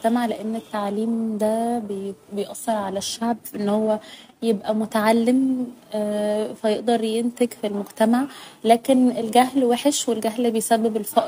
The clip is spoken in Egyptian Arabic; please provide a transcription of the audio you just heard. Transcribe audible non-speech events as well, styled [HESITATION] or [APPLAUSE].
لان التعليم ده بي بيأثر على الشعب في ان هو يبقى متعلم [HESITATION] فيقدر ينتج في المجتمع لكن الجهل وحش و الجهل بيسبب الفقر